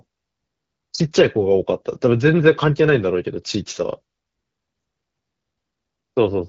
ちっちゃい子が多かった。多分全然関係ないんだろうけど、地域差は。そうそう